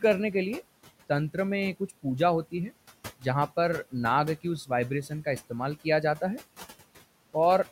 करने के लिए तंत्र में कुछ पूजा होती है जहाँ पर नाग की उस वाइब्रेशन का इस्तेमाल किया जाता है और